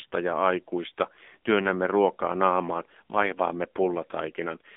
ja aikuista, työnnämme ruokaa naamaan, vaivaamme pullataikinan.